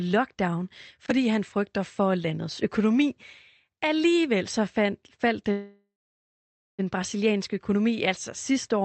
lockdown, fordi han frygter for landets økonomi. Alligevel så fandt, faldt den brasilianske økonomi altså sidste år